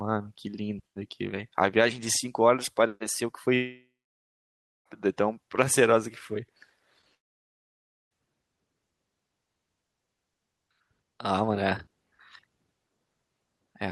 mano, que lindo aqui, velho. A viagem de cinco horas pareceu que foi rápida, tão prazerosa que foi. Ah, mano, é, é